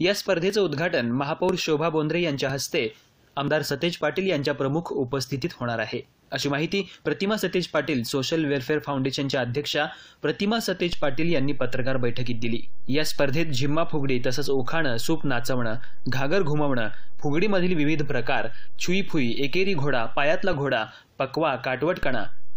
या स्पर्धेचं उद्घाटन महापौर शोभा बोंद्रे यांच्या हस्ते आमदार सतेज पाटील यांच्या प्रमुख उपस्थितीत होणार आहे अशी माहिती प्रतिमा सतेज पाटील सोशल वेलफेअर फाउंडेशनच्या अध्यक्षा प्रतिमा सतेज पाटील यांनी पत्रकार बैठकीत दिली या स्पर्धेत झिम्मा फुगडी तसंच ओखाणं सूप नाचवणं घागर घुमवणं फुगडीमधील विविध प्रकार छुईफुई एकेरी घोडा पायातला घोडा पकवा काटवटकणा